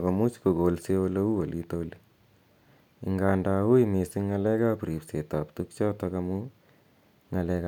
komuch kokolse ole u olita oli. Nganda ui missing' ng'alekap rispsetap tugchotok amu ng'alek